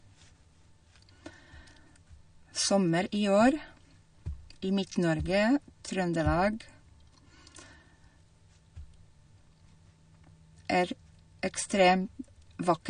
Sommer i år i Midt-Norge, Trøndelag, er ekstrem vakker.